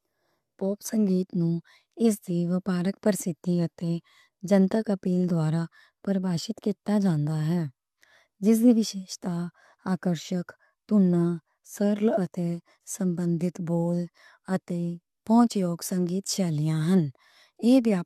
پاپ سنگیت نوں جنتمک اپیل دوارہ پرکاشت کِتا جاندا ہے۔ جس دی وِشیشتا آکرشک تُن، سَرل اتے سنبندھک بول، اتے پہنچ یوگ سنگیت شَیلی